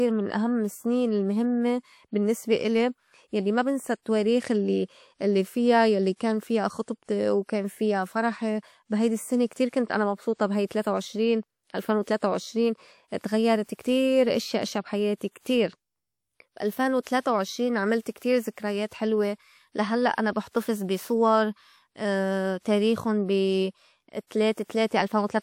من أهم السنين المْهمّة بالنّسبة إلي يلّي ما بنسى التواريخ الّي- الّي فيا يلّي كان فيا خُطبتين وكان فيا فرحي، بي هيدي السّنة كتير كنت أنا مبسوطة بي هاي تلاته وعشرين. ألفين وتلاته وعشرين تغيّرت كتير إشيا- إشيا بحياتي كتير. ألفين و تلاته وعشرين عملت كتير ذكريات حلوة لا هلّأ أنا بحتفظ بي صور تاريخٌ بي تلاته تلاته ألفين وتلاته